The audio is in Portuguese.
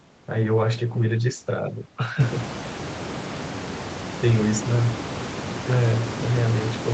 Aí eu acho que é comida de estrada. Tenho isso na, na, na minha mente. Pão